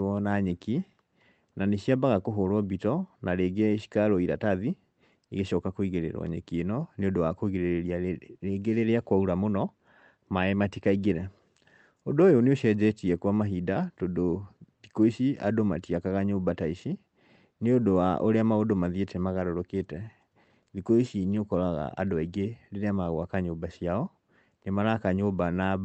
na nyeki, na nĩciambaga kũhũrwo mbito na rĩngĩ cikarwo iratathi igĩcoka kwĩigĩrĩrwo nyeki ĩno nĩũndũ wa kũgirĩrĩria rĩngĩ rĩrĩa kwaura mũno maĩ matikaingĩre. Ũndũ ũyũ nĩũcenjetie kwa mainda tondũ thikũ ici andũ matiakaga nyũmba ta ici, nĩũndũ wa ũrĩa maũndũ mathiĩte magarũrũkĩte. Thikũ ici nĩũkoraga andũ aigĩ rĩrĩa magwaka nyũmba ciao, nĩmaraka nyũmba na